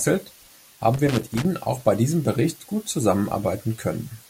Posselt, haben wir mit Ihnen auch bei diesem Bericht gut zusammenarbeiten können.